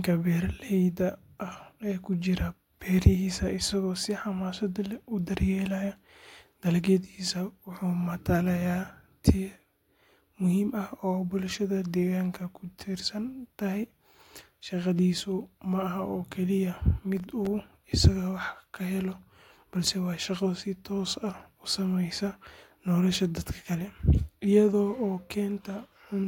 beeralayda ah oo ku jira beerihiisa isaga oo si xamaasad leh u daryeelaya dalaggiisa, wuxuu matalaa tiir muhiim ah oo bulshada deegaanka ka tirsan. Shaqadiisu ma aha mid uu kaliya isaga ka helo faa’iido, balse waa shaqo si toos ah u saameysa nolosha dadka kale, iyadoo keenta